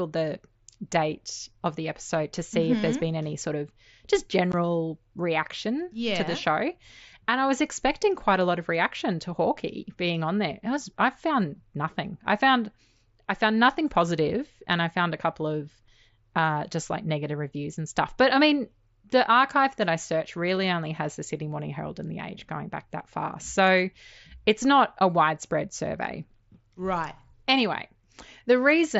the date of the episode to see mm-hmm. if there's mm-hmm. been any sort of just general reaction yeah. to the show. And I was expecting quite a lot of reaction to Hawkey being on there. I was I found nothing. I found I found nothing positive, and I found a couple of uh, just like negative reviews and stuff. But I mean, the archive that I search really only has the Sydney Morning Herald and the Age going back that far, so it's not a widespread survey. Right. Anyway, the reason